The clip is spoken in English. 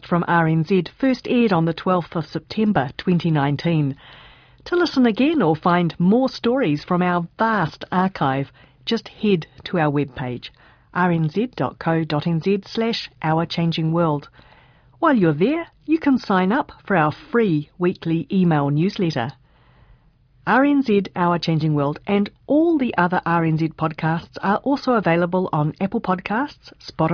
from RNZ first aired on the 12th of September 2019. To listen again or find more stories from our vast archive, just head to our webpage rnz.co.nz slash Our Changing World. While you're there, you can sign up for our free weekly email newsletter. RNZ Our Changing World and all the other RNZ podcasts are also available on Apple Podcasts,